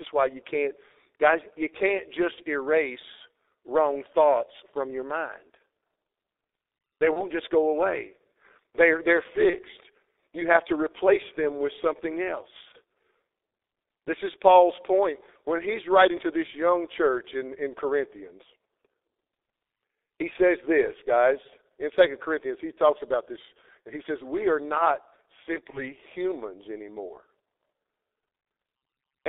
is why you can't, guys, you can't just erase wrong thoughts from your mind. They won't just go away, they're, they're fixed. You have to replace them with something else. This is Paul's point when he's writing to this young church in, in Corinthians. He says this, guys. In 2 Corinthians, he talks about this and he says, We are not simply humans anymore.